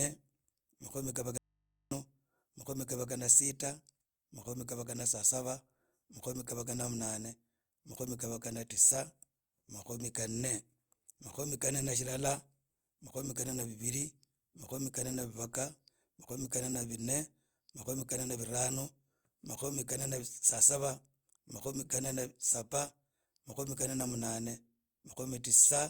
makhomi khbaga makhomi gabakha ba sita makhomi khababga na sasaba makhomi kahabaga na munane makhomi kbabaga na tissa makhomi khanne. Mkhomi khane na billala makhomi knane na bine makhomi khane na bibili makhomi khane ana bibaga makhomi khane na bine makhomi khane na birhano makhomi khane na bi bisasaba makhomi khane na saba mamkomi khane na munane makhomi khane na tisa.